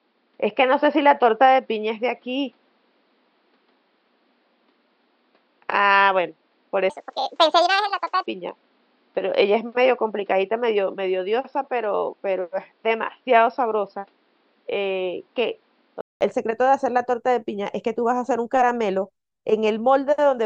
Es que no sé si la torta de piña es de aquí. Ah, bueno, por eso, porque pensé de una vez en la torta de piña, pero ella es medio complicadita, medio, medio diosa, pero, pero es demasiado sabrosa. eh, que, o sea, el secreto de hacer la torta de piña es que tú vas a hacer un caramelo en el molde donde